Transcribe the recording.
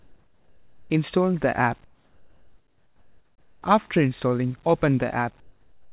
Install the app after installing, open the app.